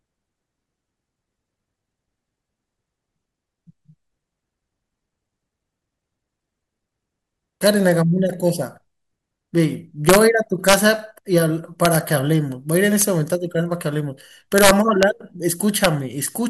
Karen, hagamos una cosa. Ve, yo voy a ir a tu casa y habl- para que hablemos. Voy a ir en este momento a tu casa para que hablemos. Pero vamos a hablar, escúchame,